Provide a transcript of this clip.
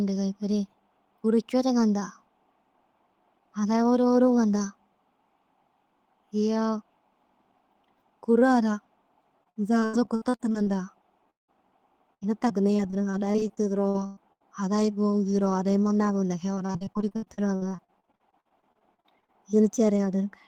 yindi kuri kûri ciriŋa nta hadayi ôroro ŋa nta iyoo kûra ara zaga zuku turtuŋa nta ina ta ginna yadinig hadayi te duro hadayi manayiŋa kee walla hadayi kuri kota lau ini te re yadinig